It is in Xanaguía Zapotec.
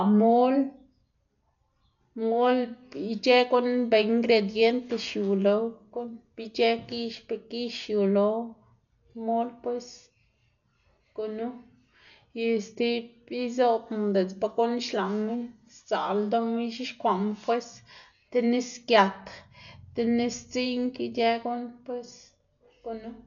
mol, mol ic̲h̲ë guꞌn be ngrediente xiu lo guꞌn bi ic̲h̲ë gix, bi gix xiu lo mol pues, gunu y stib izobna diꞌtsa ba guꞌn xlaꞌnma sdzaꞌl ldoꞌma ix̱ux̱kwaꞌma pues, ti nis giat, ti nis dziꞌng ic̲h̲ë guꞌn pues, gunu.